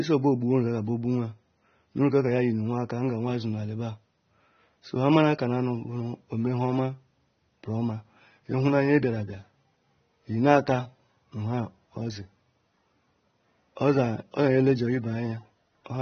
stead be yogbuma yeruk akam be gbume awanyi nu yeruakam nu onye ruanwa aka mabe anwa ndi nu ali baa so nha ma na kanu anu bunu omehuoma buruoma, ehuna nyebiarubia yenuaka nu hua ehizi oza nye lejeibeanyi